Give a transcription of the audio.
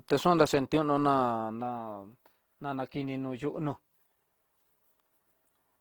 kexhona cheintiuno ná na nakininó yudnó.